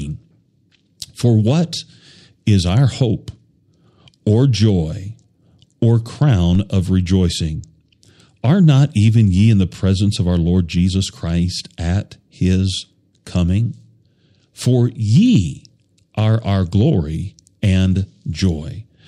For what is our hope or joy or crown of rejoicing? Are not even ye in the presence of our Lord Jesus Christ at his coming? For ye are our glory and joy.